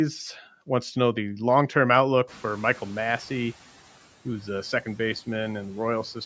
wants to know the long term outlook for Michael Massey, who's a second baseman in the Royal system.